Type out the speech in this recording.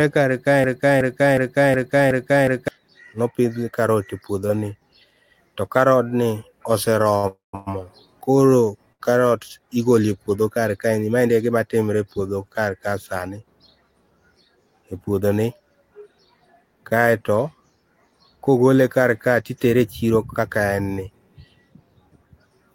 kar kaendi nopith karot e puothoni to karodni oseromo koro karot igolo e puotho kar kaendi maendi e gimatimore e puotho kar ka sani , e puothoni kaeto kogole karkae to itere e chiro kaka enno